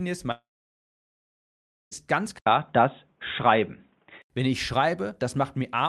Genius, ist ganz klar das Schreiben. Wenn ich schreibe, das macht mir A